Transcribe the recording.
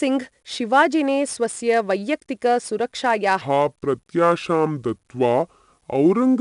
शिवाजिने स्वस्य वैयक्तिक सुरक्षायाः प्रत्याशां दत्त्वा,